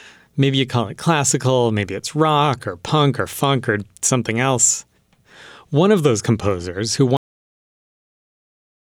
Maybe you call it classical, maybe it's rock or punk or funk or something else. One of those composers who wants